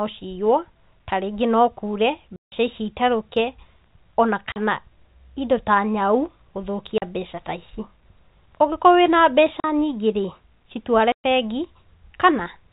ciyuo, ta rĩngĩ no kuure mbeca ici itarũke ona kana indo ta nyau gũthũkia mbeca ta ici. Ũngĩkorwo wĩna mbeca nyingĩ rĩ, citware bengi, kana